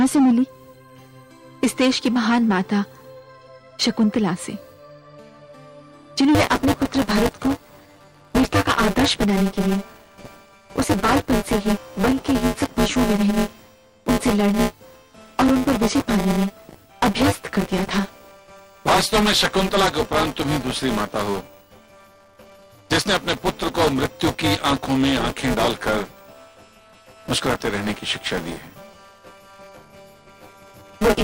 से मिली इस देश की महान माता शकुंतला से जिन्होंने अपने पुत्र भारत को वीरता का आदर्श बनाने के लिए उसे बालपन से ही वन के हिंसक पशुओं में रहने उनसे लड़ने और उन पर विजय पाने में अभ्यस्त कर दिया था वास्तव में शकुंतला के उपरांत तुम ही दूसरी माता हो जिसने अपने पुत्र को मृत्यु की आंखों में आंखें डालकर मुस्कुराते रहने की शिक्षा दी है वो